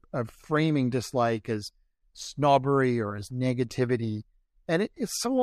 of framing dislike as snobbery or as negativity. And it's so